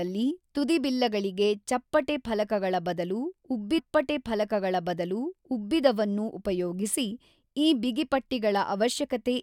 ತುದಿಬಿಲ್ಲಗಳಿಗೆ ಚಪ್ಪಟೆ ಫಲಕಗಳ ಬದಲು ಉಬ್ಬಿದವನ್ನು ಉಪಯೋಗಿಸಿ ಈ ಬಿಗಿಪಟ್ಟಿಗಳ ಅವಶ್ಯಕತೆ